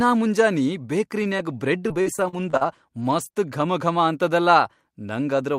ಮುಂಜಾನಿ ಬೇಕ್ರಿನ್ಯಾಗ್ ಬ್ರೆಡ್ ಬೇಯ್ಸಮುಂದ ಮಸ್ತ್ ಘಮಘಮಾ ಅಂತದಲಾ ನಂಗ್ ಅದ್ರ